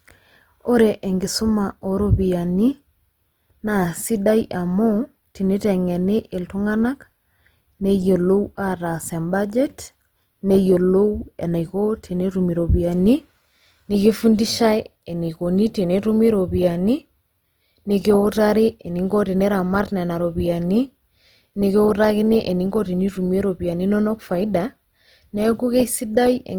ore enkisuma oo ropiyiani naa sidai amu ,te niteng'eni iltunganak neyiolou ataas e budget neyiolou enaiko tenetum iropiyiani, nikifundishae eneikoni tenetumi iropiyiani, eninko teniramat nena ropiyiani. nikiutakini eninko tenitumi iropiyiani inook faida, neeku isidai